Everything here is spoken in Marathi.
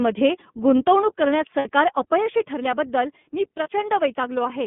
गुंतवणूक करण्यात सरकार अपयशी ठरल्याबद्दल मी प्रचंड वैतागलो आहे.